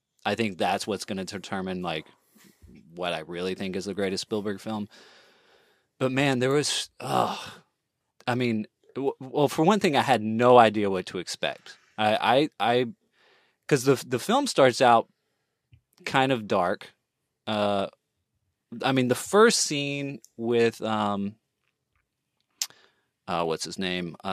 I think that's what's going to determine like what I really think is the greatest Spielberg film. But man, there was, oh, I mean, w- well, for one thing, I had no idea what to expect. I, I, because the the film starts out kind of dark. Uh, I mean, the first scene with um, uh, what's his name,